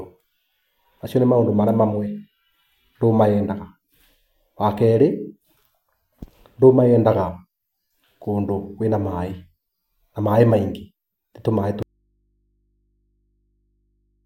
Macio nĩ maũndũ marĩa mamwe ndũma yendaga. Wakerĩ ndũma yendaga kũndũ kwĩna maĩ, na maingĩ, ti tũmaĩ